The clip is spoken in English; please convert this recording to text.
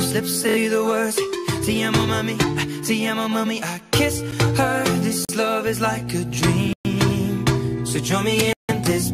lips say the words. I'm mummy, amo, mommy, am a mommy. I kiss her. This love is like a dream. So join me in this bed